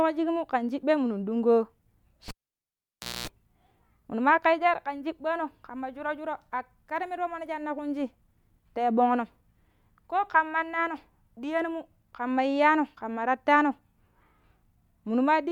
shikmu ƙan chiɓɓei minun ɗungƙo minu maa ikka yu sheer ƙan shiɓɓa̱a̱no̱ ƙamma sho̱ro̱-sho̱ro̱ a kari mari to̱mo̱n shi ne ƙunji ta ɓo̱ngno̱m ko ƙan manaano̱ ɗiya̱nmu ƙamma iyaano̱ kamma tattaano̱ minu maa ɗiji